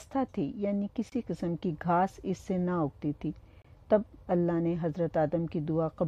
बस्ता थी यानी किसी किस्म की घास इससे ना उगती थी तब अल्लाह ने हज़रत आदम की दुआ